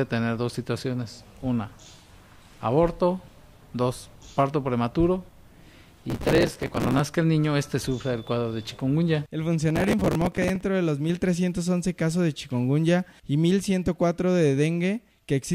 tener dos situaciones. Una, aborto Dos, parto prematuro. Y tres, que cuando nazca el niño, este sufra el cuadro de chikungunya. El funcionario informó que dentro de los 1.311 casos de chikungunya y 1.104 de dengue que